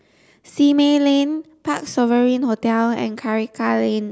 Simei Lane Parc Sovereign Hotel and Karikal Lane